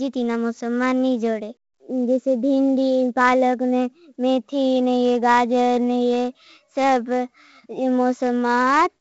तीन मौसम मा नीच जोड़े जैस भिंडी, पालक, मेथी ने, गाजर ने यह सब मौसम मा